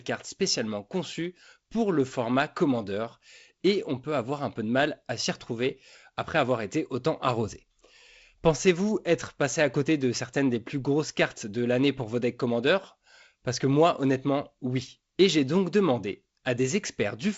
cartes spécialement conçues pour le format commandeur, et on peut avoir un peu de mal à s'y retrouver après avoir été autant arrosé. Pensez-vous être passé à côté de certaines des plus grosses cartes de l'année pour vos decks commandeurs parce que moi, honnêtement, oui. Et j'ai donc demandé à des experts du